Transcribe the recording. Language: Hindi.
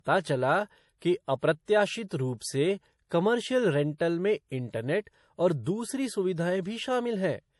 पता चला कि अप्रत्याशित रूप से, कमर्शियल रेंटल में इंटरनेट और दूसरी सुविधाएँ भी शामिल हैं।